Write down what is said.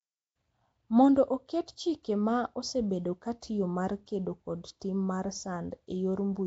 Mondo oket chike ma osebedo ka tiyo mar kedo kod tim mar sand e yor mbui